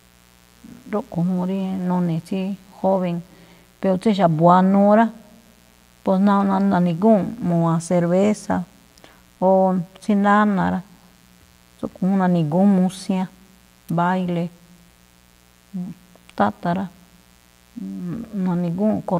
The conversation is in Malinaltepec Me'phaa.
rúꞌkho̱ juun rí none̱ tsí joven, pero tsí xa̱buanuu rá, pos naa- na̱ni̱gúu̱nꞌ mu̱wa̱a̱n cerveza o tsí nána̱ rá, tsúꞌkho̱ juun na̱ni̱gu̱ún musian baile. Táta̱ rá, na̱ni̱gúu̱nꞌ